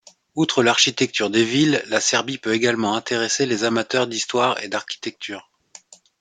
Outre l'architecture des villes, la Serbie peut également intéresser les amateurs d'histoire et d'architecture.